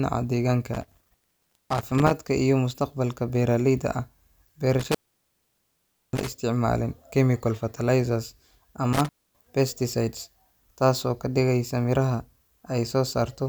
dhinaca deegaanka, caafimaadka iyo mustaqbalka beeralayda ah. Beerashada isticmaalin chemical fertilizers ama pesticides, taasoo ka dhigaysa miraha ay soo saarto